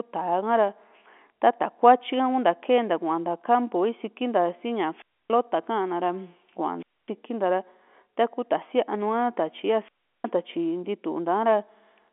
táa ta´ta kuatyi ha kunta kee kua campo isikinta si ñaku pelota kana ra kuanta isikinta ra taku ta sianu tatyi yaa ta tyi ntitunta´ra